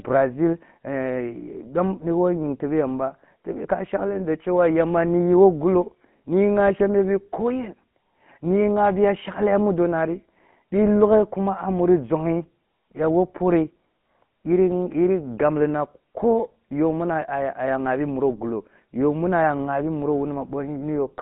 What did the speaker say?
brazil e e dom ni wo ying tebe yamba tebe ka shagh da shewa yamba tebe ka shagli d shewa yamba n iyi wo gullo, nig ha shembe bi wo koyen, n iyi ngha buya shagle mu do na ri, bi loghe kuma a muro zoghi ya wo pore, yiri-yiri gam lina ko yo mina a y agha bi muro gulo, yo muro wunma bo hyo